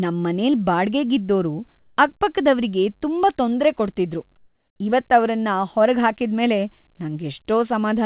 ನಮ್ಮನೆಲ್ ಬಾಡ್ಗೆಗಿದ್ದೋರು ಅಕ್ಪಕ್ಕದವ್ರಿಗೆ ತುಂಬಾ ತೊಂದ್ರೆ ಕೊಡ್ತಿದ್ರು, ಇವತ್ತ್ ಅವ್ರನ್ನ ಹೊರ್ಗ್ ಹಾಕಿದ್ಮೇಲೆ ನಂಗೆಷ್ಟೋ ಸಮಾಧಾನ